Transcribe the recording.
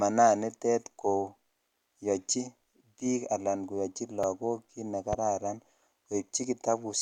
somananitet koyochi biik anan koyochi lagok koichi kitabusiek